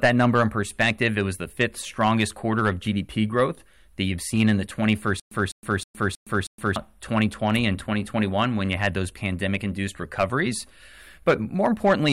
that number in perspective, it was the fifth strongest quarter of GDP growth that you've seen in the 21st out 2020 and 2021 when you had those pandemic induced recoveries. But more importantly,